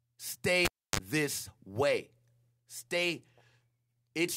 Stay this way. Stay, it's